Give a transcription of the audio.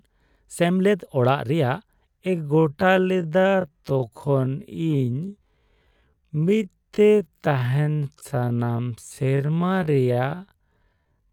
ᱥᱮᱢᱞᱮᱫ ᱟᱲᱟᱜ ᱨᱮᱭᱟᱜ ᱮ ᱜᱚᱴᱟ ᱞᱮᱫᱟ ᱛᱚᱠᱷᱚᱱ ᱤᱧ ᱢᱤᱫᱛᱮ ᱛᱟᱦᱮᱱ ᱥᱟᱱᱟᱢ ᱥᱮᱨᱢᱟ ᱨᱮᱭᱟᱜ